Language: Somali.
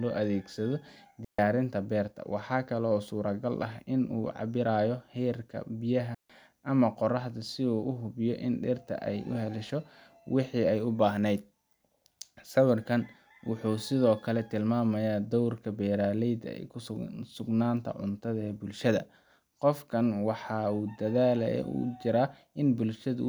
loo adeegsado diyaarinta beerta. Waxa kale oo suurtagal ah in uu cabbirayo heerka biyaha ama qorraxda si uu u hubiyo in dhirta ay helayso wixii ay u baahnayd Sawirkan wuxuu sidoo kale tilmaamayaa doorka beeraleyda ee sugnaanta cunnada ee bulshada – qofkan waxa uu dadaal ugu jiraa in bulshada uu